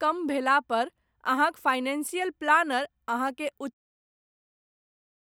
कम भेलापर, अहाँक financial planner, अहाँकेँ, उचित सलाह नहि दऽ सकताह।